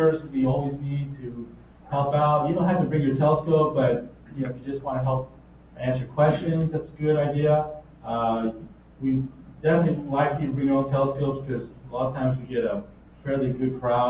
we always need to help out. You don't have to bring your telescope, but you know, if you just want to help answer questions, that's a good idea. Uh, we definitely like you to bring your own telescopes because a lot of times we get a fairly good crowd,